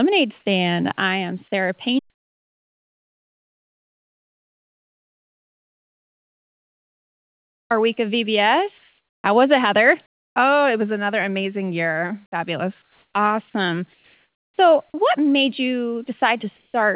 Lemonade Stand. I am Sarah Painter, our week of VBS. How was it, Heather? Oh, it was another amazing year. Fabulous. Awesome. So, what made you decide to start